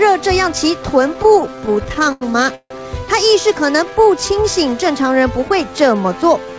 热，这样骑臀部不烫吗？”他意识可能不清醒，正常人不会这么做。